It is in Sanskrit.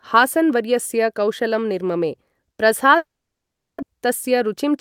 हासन् वर्यस्य कौशलं निर्ममे, प्रसाधनविषये तस्य रुचिं